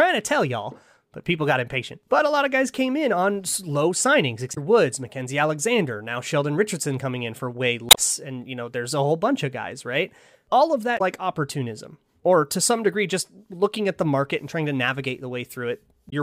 trying to tell y'all but people got impatient. But a lot of guys came in on low signings Woods, Mackensie Alexander, now Sheldon Richardson coming in for way less. And, you know, there's a whole bunch of guys, right? All of that like opportunism, or to some degree, just looking at the market and trying to navigate the way through it. your